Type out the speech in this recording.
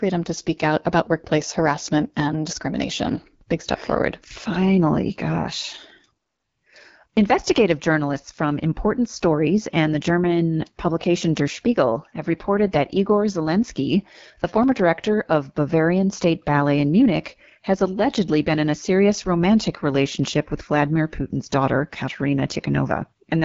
freedom to speak out about workplace harassment and discrimination. Big step forward. Finally, gosh. Investigative journalists from Important Stories and the German publication Der Spiegel have reported that Igor Zelensky, the former director of Bavarian State Ballet in Munich, has allegedly been in a serious romantic relationship with Vladimir Putin's daughter, Katerina Tikhonova, and